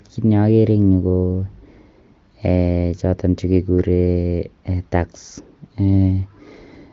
kiit ne akere eng yu ko um choton che kikure tax, um